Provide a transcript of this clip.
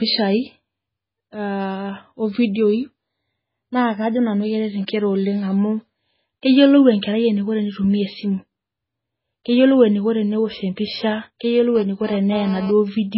mpishai ovidieoi nakajo nanu keret nkera amu keyiolou enkerai eniko enitumia esimu, keyiolou eniko tenewosh empisha neyiolou eniko eneya enaduo video